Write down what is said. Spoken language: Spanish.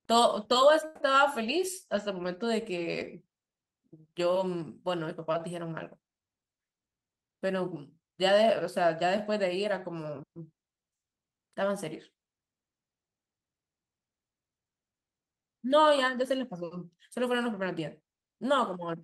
Todo, todo estaba feliz hasta el momento de que yo, mm, bueno, mis papás dijeron algo, pero mm, ya de, o sea, ya después de ahí era como, estaban serios. No, ya, ya se les pasó, solo fueron los primeros días. No, como el